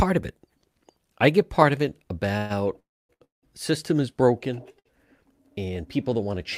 part of it. I get part of it about system is broken and people that want to